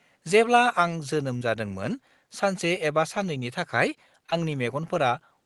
जेब्ला आं जोनोम जादोंमोन सानसे एबा सान्नैनि थाखाय आंनि मेगनफोरा